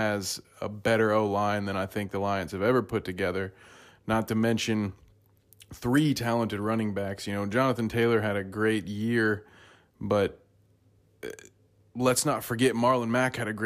has a better O line than I think the Lions have ever put together. Not to mention three talented running backs. You know, Jonathan Taylor had a great year, but uh, let's not forget Marlon Mack had a great